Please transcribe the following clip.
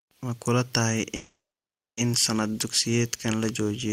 Ma kula tahay in sannad dugsiyeedkan la joojiyo?